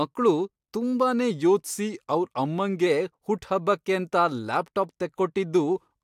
ಮಕ್ಳು ತುಂಬಾನೇ ಯೋಚ್ಸಿ ಅವ್ರ್ ಅಮ್ಮಂಗೆ ಹುಟ್ಹಬ್ಬಕ್ಕೇಂತ ಲ್ಯಾಪ್ಟಾಪ್ ತೆಕ್ಕೊಟ್ಟಿದ್ದು